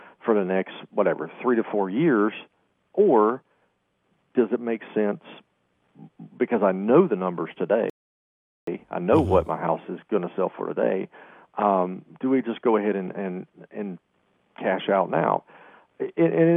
for the next, whatever, three to four years? Or does it make sense because I know the numbers today, I know mm-hmm. what my house is going to sell for today? Um, do we just go ahead and, and, and cash out now? And, and,